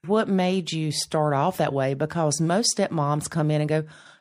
What made you start off that way? Because most stepmoms come in and go,